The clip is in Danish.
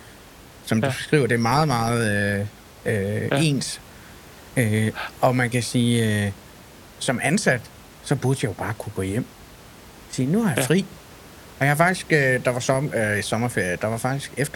som ja. du beskriver, det er meget, meget øh, øh, ja. ens. Øh, og man kan sige, øh, som ansat, så burde jeg jo bare kunne gå hjem. Sige, nu har jeg ja. fri. Og jeg har faktisk, øh, der var som, øh, sommerferie, der var faktisk